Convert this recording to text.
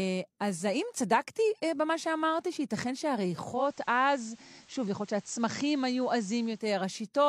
אה, אז האם צדקתי אה, במה שאמרתי, שייתכן שהריחות אז, שוב, יכול להיות שהצמחים היו עזים יותר, השיטות,